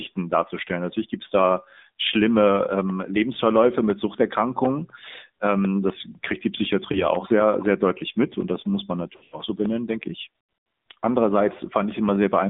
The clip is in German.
Ansichten darzustellen. Natürlich gibt es da schlimme ähm, Lebensverläufe mit Suchterkrankungen. Ähm, das kriegt die Psychiatrie auch sehr, sehr deutlich mit und das muss man natürlich auch so benennen, denke ich. Andererseits fand ich immer sehr